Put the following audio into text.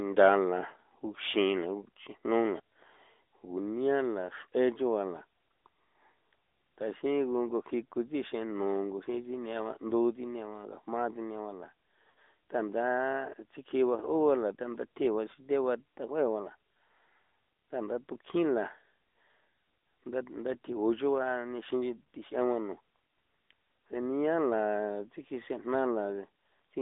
la guxina uchijno na gunia la x'e chu bala taxi gu nguji kutsi xino nguji tsinea ba ndu tsinea ba gajma tsinea ba la tanda tsikjiba ju'o bala tanda thjiba degua ta'ue bala tanda tukjin la nda nda thigu chua nixin tix'e uanu senia la tsikjixe jnala